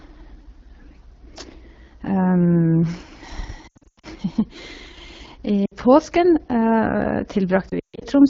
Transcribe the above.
i Påsken tilbrakte vi i Tromsø.